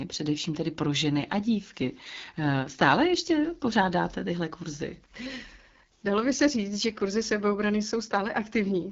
především tedy pro ženy a dívky. Eh, stále ještě pořádáte tyhle kurzy? Dalo by se říct, že kurzy sebeobrany jsou stále aktivní